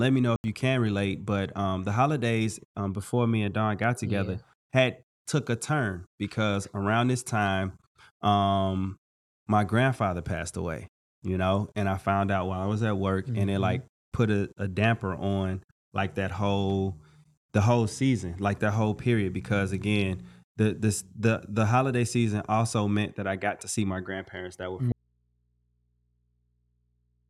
let me know you can relate. But um, the holidays um, before me and Dawn got together yeah. had took a turn because around this time, um, my grandfather passed away. You know, and I found out while I was at work, mm-hmm. and it mm-hmm. like put a, a damper on like that whole the whole season, like that whole period. Because again, the this the the holiday season also meant that I got to see my grandparents that were 4 mm-hmm.